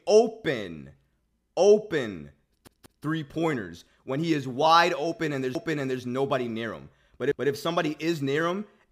open, open three pointers when he is wide open and there's nobody near him. But if somebody is near him,